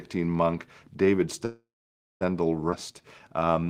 monk, David Steindl-Rast. Um,